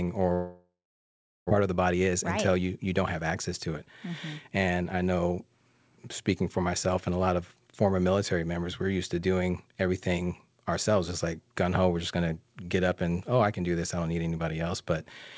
or part of the body is right. until you, you don't have access to it. Mm-hmm. And I know, speaking for myself and a lot of former military members, we're used to doing everything ourselves. It's like gun ho, we're just going to get up and, oh, I can do this. I don't need anybody else. But,